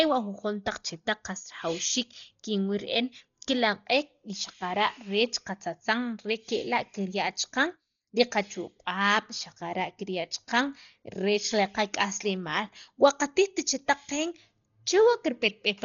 ewa' jujon taq chetaq qas rajawxiik kinwil re'en kilaq'ek y xaqara' reech katzatzan re kela' kiya' chaqan te qachoq'ab'xaqara' kirya' chaqan re qak'aslemaal waqarijt chetaq qeech chewa chewa' kirpetb'ej